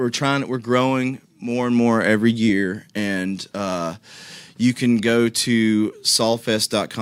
we're trying, we're growing more and more every year. And uh, you can go to solfest.com.